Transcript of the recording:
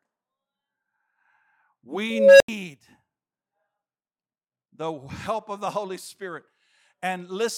we need the help of the Holy Spirit. And listen,